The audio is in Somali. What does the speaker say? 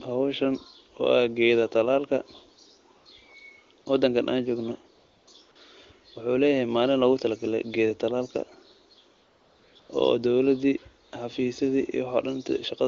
Howshan waa geeda talaalka. Wadanka aan joogno waxuu leeyahay maalin loogu tirigalay geeda talaalka oo dowladi hafiisidi iyo wax oo dhan inta shaqada